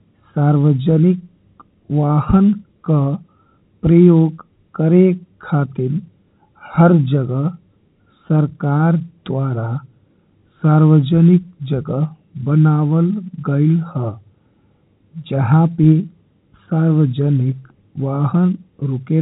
सार्वजनिक वाहन का प्रयोग करे खातीं हर जगह सरकार द्वारा सार्वजनिक जगह बनावल गइल हा। जहाँ पे सार्वजनिक वाहन रुकेला